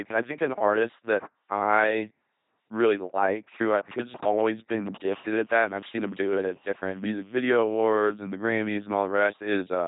I think an artist that I really like who I, who's always been gifted at that and I've seen him do it at different music video awards and the Grammys and all the rest is uh,